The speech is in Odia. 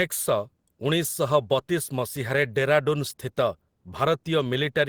ମାନେକ୍‌ଶ ଉଣେଇଶ ଶହ ବତିଶ ମସିହାରେ ଡେରାଡୁନ୍ ସ୍ଥିତ ଭାରତୀୟ ମିଲିଟାରୀ